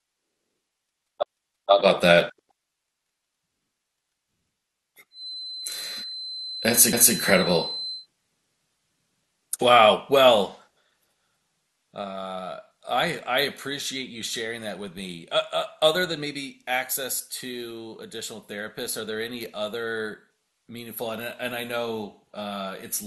How about that? That's incredible. Wow. Well, uh, I I appreciate you sharing that with me. Uh, uh, other than maybe access to additional therapists, are there any other meaningful? And and I know uh, it's